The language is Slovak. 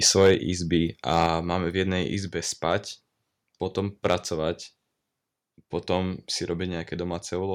svojej izby a máme v jednej izbe spať, potom pracovať, potom si robiť nejaké domáce úlohy